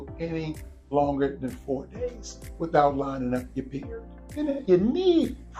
any longer than four days without lining up your beard. And if you need